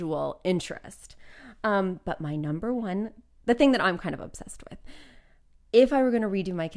visual interest. Um, but my number one, the thing that I'm kind of obsessed with, if I were going to redo my